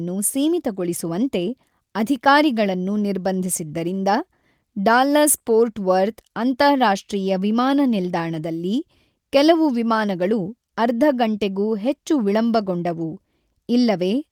ಸೀಮಿತಗೊಳಿಸುವಂತೆ ಅಧಿಕಾರಿಗಳನ್ನು ನಿರ್ಬಂಧಿಸಿದ್ದರಿಂದ Dallas Fort Worth ಅಂತಾರಾಷ್ಟ್ರೀಯ ವಿಮಾನ ನಿಲ್ದಾಣದಲ್ಲಿ ಕೆಲವು ವಿಮಾನಗಳು ಅರ್ಧ ಗಂಟೆಗೂ ಹೆಚ್ಚು ವಿಳಂಬಗೊಂಡವು ಇಲ್ಲವೇ